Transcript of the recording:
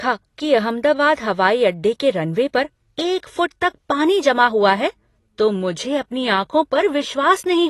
कि अहमदाबाद हवाई अड्डे के रनवे पर एक फुट तक पानी जमा हुआ है तो मुझे अपनी आँखों पर विश्वास नहीं